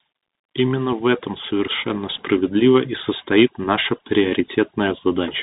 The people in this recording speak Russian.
Именно в этом совершенно справедливо и состоит наша приоритетная задача.